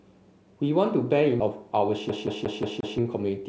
we want to bear in of our shipping community